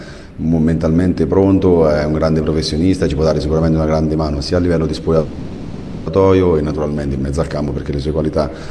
mentalmente pronto, è un grande professionista, ci può dare sicuramente una grande mano sia a livello di spogliatoio e naturalmente in mezzo al campo perché le sue qualità